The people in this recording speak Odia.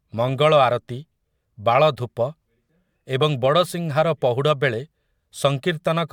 ମଙ୍ଗଳ ଆରତୀ, ବାଳଧୂପ ଏବଂ ବଡ଼ସିଂହାର ପହୁଡ଼ ବେଳେ ସଂକୀର୍ତ୍ତନ